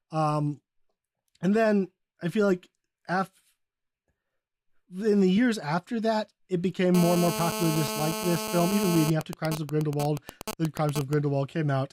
Um, and then I feel like after in the years after that, it became more and more popular to dislike this film, even leading up to Crimes of Grindelwald. The Crimes of Grindelwald came out,